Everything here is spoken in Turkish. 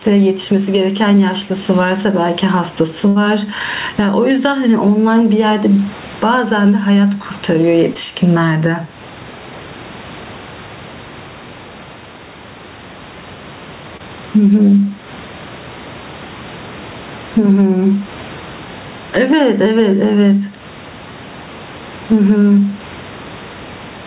yetişmesi gereken yaşlısı varsa belki hastası var yani o yüzden hani online bir yerde bazen de hayat kurtarıyor yetişkinlerde. Hı hı. Hı hı. Evet evet evet. Hı hı.